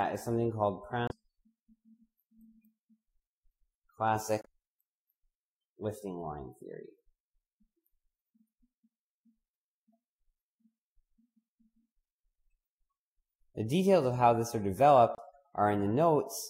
at is something called classic lifting line theory. The details of how this are developed are in the notes,